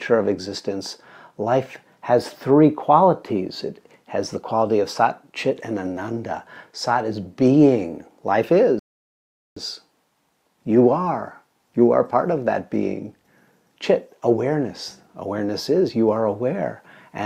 of existence, life has three qualities. It has the quality of sat, chit, and ananda. Sat is being. Life is. You are. You are part of that being. Chit, awareness. Awareness is you are aware.